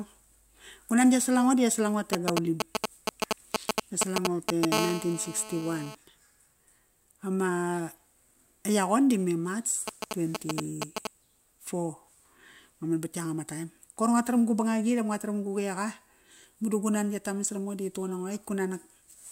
Gu nan ya salango di ya salango ete Gaulim. Ya salango vat e nineteen sixty-one. Ama yaqon dime March twenty-four. Ngo man vat ianga ma taem. Koir ngua taram gu bangagi dap ngo taram gu quiaqa. Madu gu nan ia taman saram ngo di yi tuqun nango